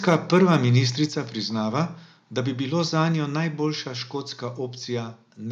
prva ministrica priznava, da bi bilo zanjo najboljša škotska opcija